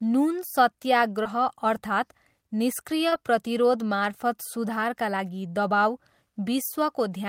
नुन सत्याग्रह अर्थात् 'निष्क्रिय प्रतिरोधमार्फत सुधारका लागि दबाउ' विश्वको